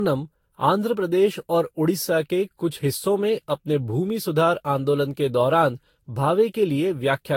आंध्र प्रदेश और उड़ीसा के कुछ हिस्सों में अपने भूमि सुधार आंदोलन के दौरान भावे के लिए व्याख्याकार